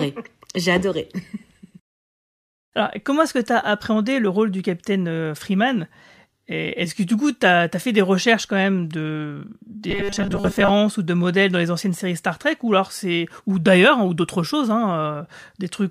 j'ai adoré. Alors, comment est-ce que tu as appréhendé le rôle du capitaine euh, Freeman Est-ce que du coup, tu as, fait des recherches quand même, de, des recherches de références ou de modèles dans les anciennes séries Star Trek, ou alors c'est, ou d'ailleurs, hein, ou d'autres choses, hein, euh, des trucs